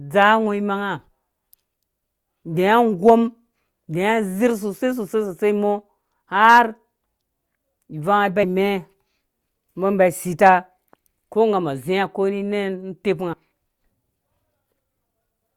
dzaa ngɔ imanga dɛɛ̃ agɔm dzerh sosei soseimɔ har ivanga baimɛɛ mɔ mbi asita ko nganɔ ziã ko rhi inɛ nu tep nga.